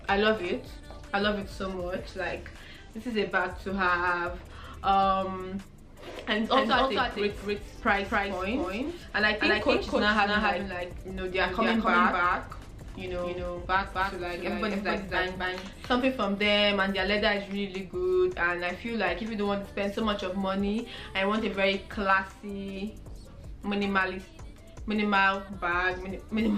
i love it i love it so much like this is a bag to have um and it's also at a great price point and i think coach is now having like you know they are coming back you know back to like everybody's like buying something from them and their leather is really good and i feel like if you don't want to spend so much of money i want a very classy minimalist minimal bag